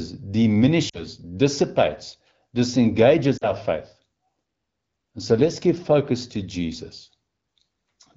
diminishes, dissipates, disengages faith. And so let's give focus to Jesus.